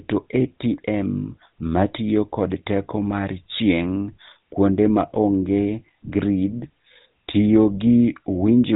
keto ATM matio kod teko mar chieng' kwonde ma onge grid, tio gi